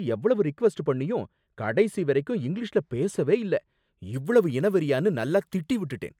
எவ்வளவு ரிக்வெஸ்ட் பண்ணியும் கடைசி வரைக்கும் இங்கிலீஷ்ல பேசவே இல்ல. இவ்வளவு இனவெறியான்னு நல்லா திட்டி விட்டுட்டேன்.